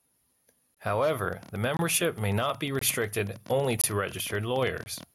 However, the membership may not be restricted only to registered lawyers.